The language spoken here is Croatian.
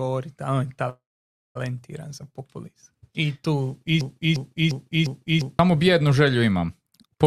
prigovoriti, a on je talentiran za populizam. I tu isto Samo bijednu želju imam.